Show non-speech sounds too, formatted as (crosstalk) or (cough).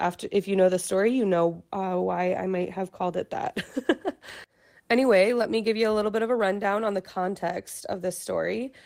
after, if you know the story, you know uh, why I might have called it that. (laughs) anyway, let me give you a little bit of a rundown on the context of this story.